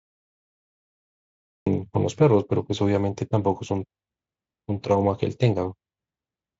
con, con los perros, pero pues obviamente tampoco es un un trauma que él tenga.